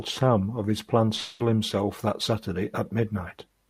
Sam of his plans kill himself that Saturday at midnight.